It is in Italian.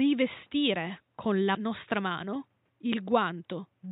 rivestire con la nostra mano il guanto del